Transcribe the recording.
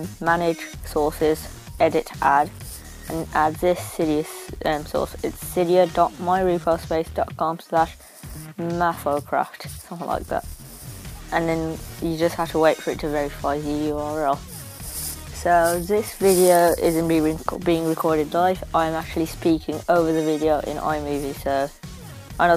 manage sources, edit add, and add this Cydia um, source. It's cydia.myrepospace.com slash mathocraft, something like that. And then you just have to wait for it to verify the URL. So this video isn't being recorded live, I'm actually speaking over the video in iMovie, so I know